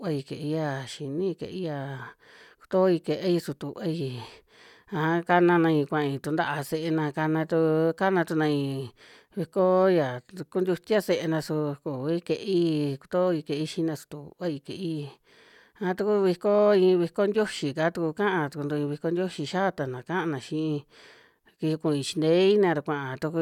tuvi kuie'ia xini'i kuie'ia ku toi kuie'i su tuvai. Ajá kananai kua'i tu nta'a se'e na kana tuu kána tunai viko ya ku tiutia se'e na su kuvi kuie'i ku toi kuie'i xi'i na su tuvai kuie'i. A tuku viko ii viko nstioxi kaa tukú ka'a tukú ntu ii viko nstioxi xa ta na ka'a na xi'i ku'i chi ntei na ra kua'a tukú'i